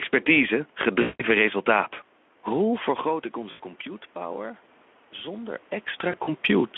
expertise, gedreven resultaat. Hoe vergroot ik onze compute power zonder extra compute